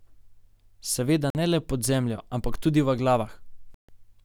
Seveda ne le pod zemljo, ampak tudi v glavah.